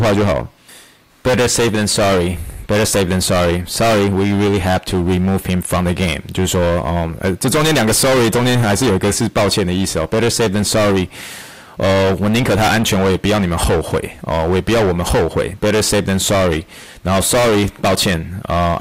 话就好，Better safe than sorry，Better safe than sorry，Sorry，we really have to remove him from the game。就是说，嗯，呃，这中间两个 sorry 中间还是有一个是抱歉的意思哦。Better safe than sorry，呃，我宁可他安全，我也不要你们后悔哦，我也不要我们后悔。Better safe than sorry。然后，sorry，抱歉，呃